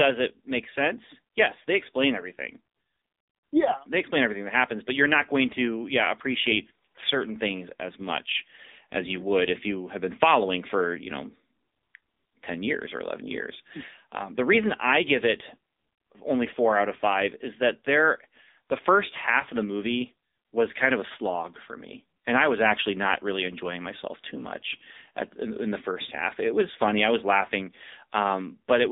Does it make sense? Yes, they explain everything yeah they explain everything that happens but you're not going to yeah appreciate certain things as much as you would if you have been following for you know 10 years or 11 years hmm. um, the reason i give it only four out of five is that there the first half of the movie was kind of a slog for me and i was actually not really enjoying myself too much at, in, in the first half it was funny i was laughing um, but it